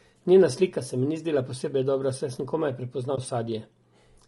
Njena slika se mi ni zdela posebej dobra, saj sem komaj prepoznala sadje.